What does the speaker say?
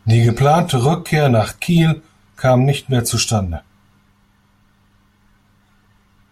Die geplante Rückkehr nach Kiel kam nicht mehr zustande.